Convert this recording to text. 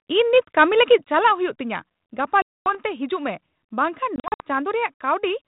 ? ᱤᱧ ᱱᱤᱛ ᱠᱟᱹᱢᱤ ᱞᱟᱹᱜᱤᱫ ᱪᱟᱞᱟᱜ ᱦᱩᱭᱩᱜ ᱛᱤᱧᱟᱹ ! ᱜᱟᱯᱟ ᱛᱮ ᱦᱤᱡᱩᱜ ᱢᱮ ᱵᱟᱝᱠᱷᱟᱱ ᱱᱚᱶᱟ ᱪᱟᱸᱫᱩ ᱨᱮᱭᱟᱜ ᱠᱟᱹᱣᱰᱤ